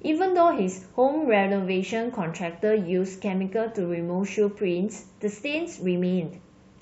even though his home renovation contractor use chemical to remove shoe prints the stains remained